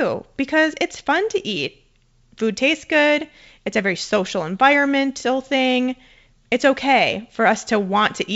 because it's fun to eat. Food tastes good, it's a very social environmental thing. It's okay for us to want to